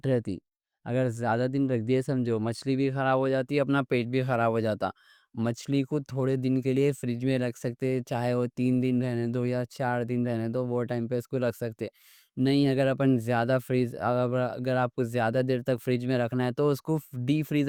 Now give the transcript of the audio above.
رہتی۔ اگر زیادہ دن رکھ دیے سمجھو مچھلی بھی خراب ہو جاتی، اپنا پیٹ بھی خراب ہو جاتا۔ مچھلی کو تھوڑے دن کے لیے فریج میں رکھ سکتے، چاہے وہ تین دن رہنے دو یا چار دن رہنے دو، وہ ٹائم پہ اس کو رکھ سکتے۔ نہیں۔ اگر آپ کو زیادہ دیر تک فریج میں رکھنا ہے تو اس کو ڈی فریزر